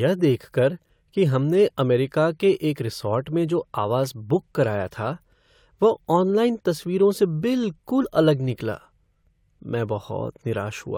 यह देख कर कि हमने अमेरिका के एक रिसॉर्ट में जो आवास बुक कराया था वह ऑनलाइन तस्वीरों से बिलकुल अलग निकला, मैं बहुत निराश हुआ।